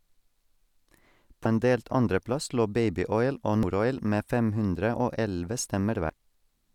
På en delt andreplass lå "Babyoil" og "Noroil" med 511 stemmer hver.